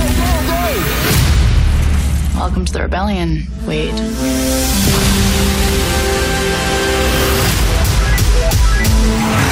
Welcome to the rebellion, Wade.